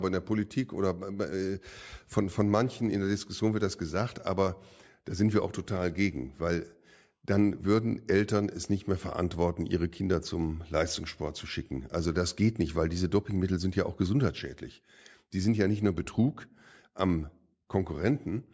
in der Politik oder äh, von von manchen in der Diskussion wird das gesagt, aber da sind wir auch total gegen, weil dann würden Eltern es nicht mehr verantworten, ihre Kinder zum Leistungssport zu schicken. Also das geht nicht, weil diese Dopingmittel sind ja auch gesundheitsschädlich. Die sind ja nicht nur Betrug am Konkurrenten,